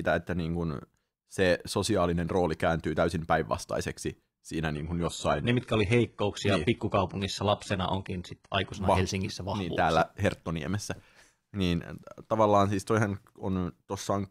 sitä, että niin kuin se sosiaalinen rooli kääntyy täysin päinvastaiseksi siinä niin kuin jossain. Ne, mitkä oli heikkouksia niin. pikkukaupungissa lapsena, onkin sitten aikuisena Vah- Helsingissä vahvuus. Niin, täällä Herttoniemessä. Niin tavallaan siis toihan on, tuossa on